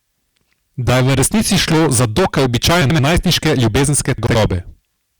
Da je v resnici šlo za dokaj običajne najstniške ljubezenske tegobe.